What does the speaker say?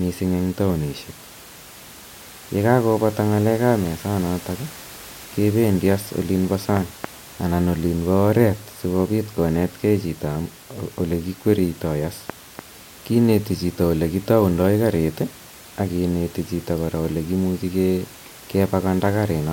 missing' ko eng' taonishek. Ye kakopata ng'alek ap mesanatak kependi as olin pa sang' anan olin pa oret asikopit konetgei chito ole kikweritai as. Kineti hito ole kitaundai kariit i, ak kineti chito kora ole kimuchi kepakanda karinotok.